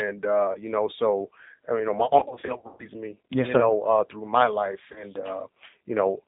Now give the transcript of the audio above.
and uh, you know, so I mean, you know, my uncles helped raise me. Yes, you sir. know, uh, through my life, and uh, you know,